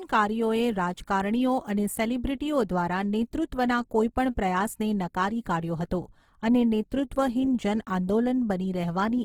પ્રદર્શનકારીઓએ રાજકારણીઓ અને સેલિબ્રિટીઓ દ્વારા નેતૃત્વના કોઈપણ પ્રયાસને નકારી કાઢ્યો હતો અને નેતૃત્વહીન જન આંદોલન બની રહેવાની